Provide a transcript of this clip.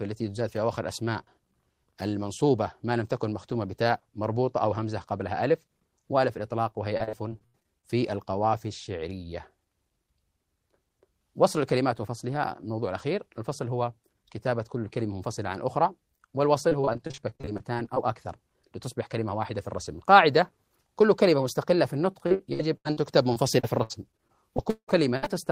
التي تزاد في أواخر الأسماء المنصوبة ما لم تكن مختومة بتاء مربوطة أو همزة قبلها ألف وألف الإطلاق وهي ألف في القوافي الشعرية وصل الكلمات وفصلها الموضوع الأخير الفصل هو كتابة كل كلمة منفصلة عن أخرى والوصل هو أن تشبك كلمتان أو أكثر لتصبح كلمة واحدة في الرسم القاعدة كل كلمة مستقلة في النطق يجب أن تكتب منفصلة في الرسم وكل كلمة لا